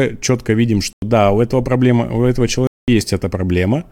четко видим, что да, у этого, проблема, у этого человека есть эта проблема,